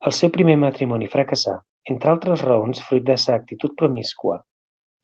El seu primer matrimoni fracassà, entre altres raons fruit de sa actitud promiscua.